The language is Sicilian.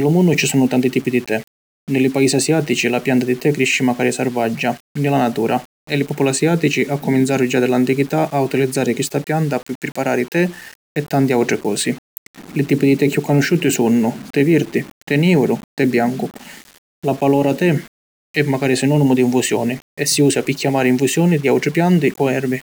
lu munnu ci sunnu tanti tipi di tè. Ni li paisi asiatici la pianta di tè crisci macari sarvaggia ni la natura e li populi asiatici accuminzaru già di l’antichità a utilizzari chista pianta pi priparari tè e tanti autri cosi. Li tipi di tè chiù canusciuti sunnu: tè virdi, tè niuru, tè biancu. La palora tè e macari sinonimu di infusioni, e si usa pi chiamari infusioni di autri pianti o ervi.